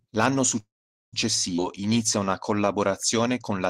L'anno successivo inizia una collaborazione con la